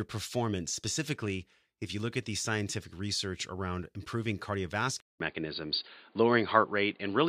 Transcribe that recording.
performance. Specifically, if you look at the scientific research around improving cardiovascular mechanisms, lowering heart rate, and really